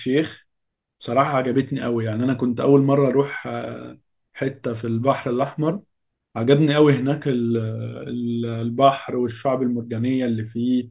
الشيخ بصراحه عجبتني قوي يعني انا كنت اول مره اروح آه، حته في البحر الاحمر عجبني قوي هناك ال- ال- البحر والشعب المرجانية اللي فيه